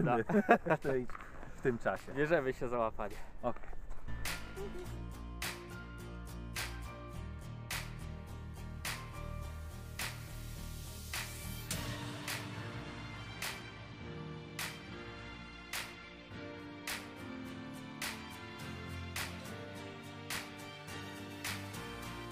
w, tym czasie. Bierzemy się załapanie. Okay.